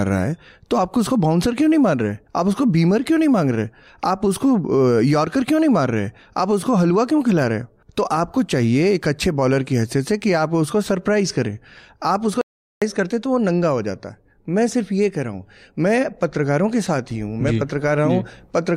रहा है तो आपको उसको बाउंसर क्यों नहीं मार रहे आप उसको बीमर क्यों नहीं मांग रहे आप उसको यॉर्कर क्यों नहीं मार रहे आप उसको हलवा क्यों खिला रहे हैं तो आपको चाहिए एक अच्छे बॉलर की हैसियत से कि आप उसको सरप्राइज़ करें आप उसको करते तो वो नंगा हो जाता है मैं सिर्फ ये कह रहा हूँ मैं पत्रकारों के साथ ही हूँ मैं पत्रकार हूँ